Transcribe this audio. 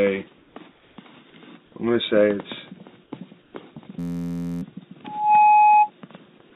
I'm gonna say it's.